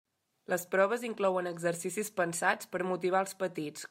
Les proves inclouen exercicis pensats per motivar els petits,